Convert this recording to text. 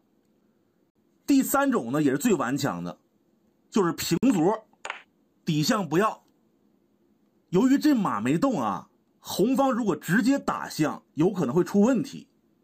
第三种呢，也是最顽强的，就是平卒底象不要。由于这马没动啊，红方如果直接打象，有可能会出问题。